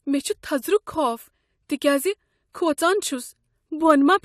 مےٚ چھُ تھزرُک خوف تکیازِ کھوژان چھُس بون ما